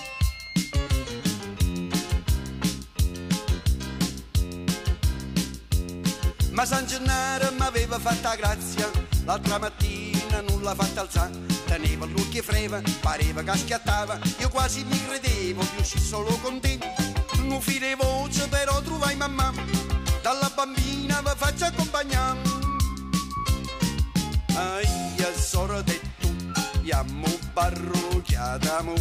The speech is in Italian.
Ma San Gennaro mi aveva fatta grazia, l'altra mattina nulla fatta alzare. Teneva l'occhio freva, pareva che schiattava, io quasi mi credevo di uscire solo con te. Non fine voce però trovai mamma, dalla bambina vi faccio accompagnare. Aia sora de tu, iamo barrocchiata